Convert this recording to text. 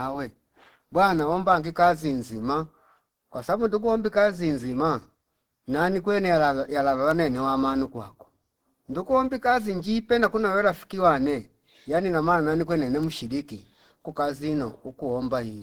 nawe bwana ombange kazi zinzima kwasabu ndungu ombi kazi nzima nani kwene yaladha yaladhwane niwamanu kwakwa nduku ombi kazi njipe nakunorera fiki wane yani nama nani kwene ne mshilipi ku kazino ukuomba iyo